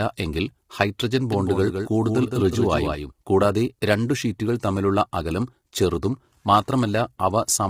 എങ്കിൽ ഹൈഡ്രജൻ ബോണ്ടുകൾ കൂടുതൽ ഋജുവായും കൂടാതെ രണ്ടു ഷീറ്റുകൾ തമ്മിലുള്ള അകലം ചെറുതും മാത്രമല്ല അവ